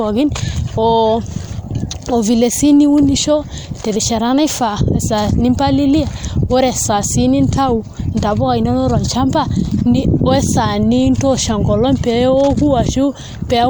pookin, o vile sii niunisho, terishata naifaa, esaa nimbalilia, otesaa sii nintau intapuka inonok tolchamba osaa nintoosho enkolong', peewoku ashu peeku